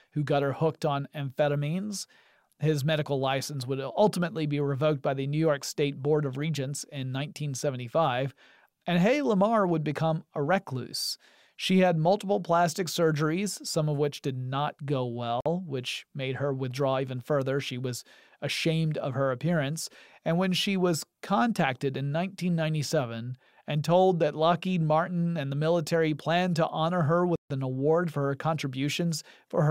who got her hooked on amphetamines. His medical license would ultimately be revoked by the New York State Board of Regents in 1975 and Hedy Lamarr would become a recluse. She had multiple plastic surgeries, some of which did not go well, which made her withdraw even further. She was ashamed of her appearance. And when she was contacted in 1997 and told that Lockheed Martin and the military planned to honor her with an award for her contributions for